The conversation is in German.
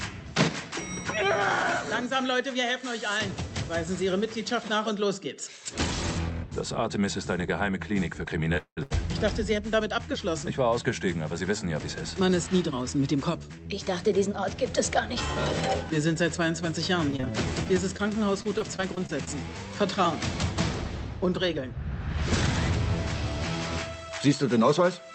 Langsam, Leute, wir helfen euch allen. Weisen Sie Ihre Mitgliedschaft nach und los geht's. Das Artemis ist eine geheime Klinik für Kriminelle. Ich dachte, Sie hätten damit abgeschlossen. Ich war ausgestiegen, aber Sie wissen ja, wie es ist. Man ist nie draußen mit dem Kopf. Ich dachte, diesen Ort gibt es gar nicht. Wir sind seit 22 Jahren hier. Dieses Krankenhaus ruht auf zwei Grundsätzen. Vertrauen und Regeln. Siehst du den Ausweis?